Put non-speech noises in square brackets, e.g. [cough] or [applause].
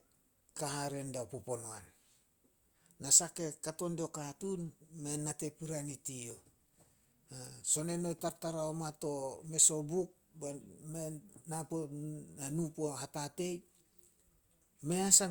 ka hare diao poponoan. Nasah ke kato dio katuun, mei nate puria nit eyouh. Son eno tartara oma to mes o buk bai mei [unintelligible] nu puo hatatei, mei a sah